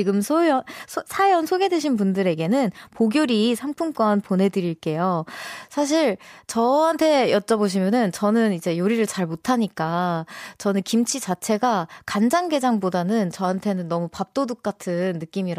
지금 소연, 소, 사연 소개되신 분들에게는 보교리 상품권 보내드릴게요. 사실 저한테 여쭤보시면은 저는 이제 요리를 잘 못하니까 저는 김치 자체가 간장게장보다는 저한테는 너무 밥도둑 같은 느낌이라서